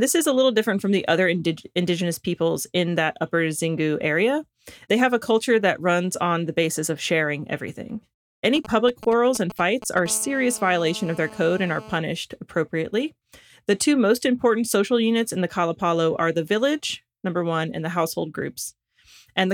this is a little different from the other indig- indigenous peoples in that upper Xingu area. They have a culture that runs on the basis of sharing everything. Any public quarrels and fights are a serious violation of their code and are punished appropriately. The two most important social units in the Kalapalo are the village, number one, and the household groups. And the